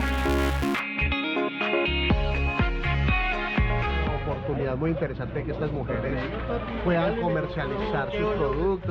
muy interesante que estas mujeres puedan comercializar sus productos,